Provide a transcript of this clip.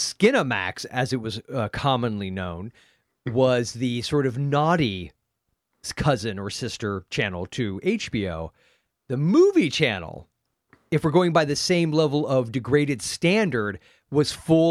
Skinamax, as it was uh, commonly known, was the sort of naughty cousin or sister channel to HBO, the movie channel. If we're going by the same level of degraded standard, was full